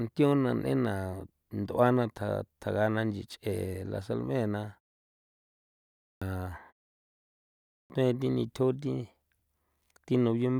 panthion na n'ena nd'ua na tjan thja gana nchich'e la salmee na thuen thi nithjo thi thi noviembre